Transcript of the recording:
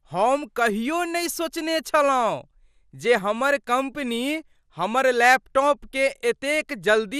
हम कहियो नहि सोचने छलहुँ जे हमर कम्पनी हमर लैपटॉपकेँ एतेक जल्दी